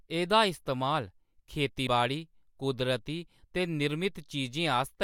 एह्‌‌‌दा इस्तेमाल खेतीबाड़ी, कुदरती ते निर्मित चीजें आस्तै